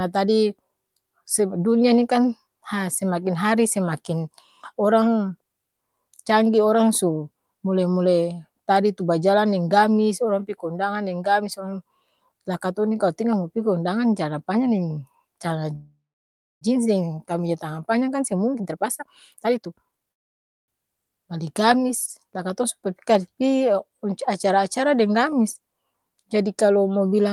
tadi, seb dunia ni kan ha semakin hari semakin orang, canggi orang su, mule-mule, tadi tu bajalang deng gamis, orang pi kondangan deng gamis, orang la katong ni kalo tinggal mo pi kondangan calana panjang deng calana jins deng, kameja tangang panjang kan seng mungkin, terpaksa tadi tu, bali gamis la katong su pake kas acara-acara deng gamis, jadi kalo mo bilang